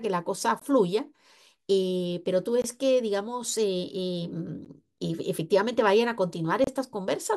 que la cosa fluya, eh, pero tú ves que, digamos, eh, eh, mm, ef- efectivamente vayan a continuar estas conversas